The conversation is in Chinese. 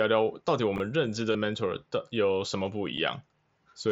聊，到底我们认知的 mentor 的有什么不一样？所以